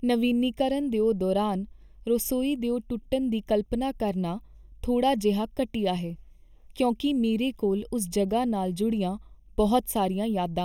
ਨਵੀਨੀਕਰਨ ਦਿਓ ਦੌਰਾਨ ਰਸੋਈ ਦਿਓ ਟੁੱਟਣ ਦੀ ਕਲਪਨਾ ਕਰਨਾ ਥੋੜਾ ਜਿਹਾ ਘਟੀਆ ਹੈ, ਕਿਉਂਕਿ ਮੇਰੇ ਕੋਲ ਉਸ ਜਗ੍ਹਾ ਨਾਲ ਜੁੜੀਆਂ ਬਹੁਤ ਸਾਰੀਆਂ ਯਾਦਾਂ